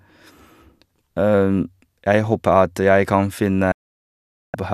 Jeg håper at jeg kan finne